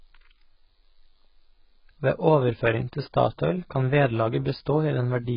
Ved overføring til Statoil kan vederlaget bestå i den